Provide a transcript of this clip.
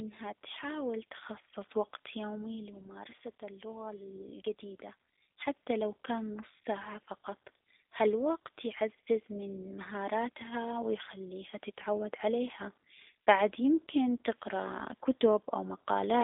إنها تحاول تخصص وقت يومي لممارسة اللغة الجديدة حتى لو كان نص ساعة فقط هالوقت يعزز من مهاراتها ويخليها تتعود عليها بعد يمكن تقرا كتب أو مقالات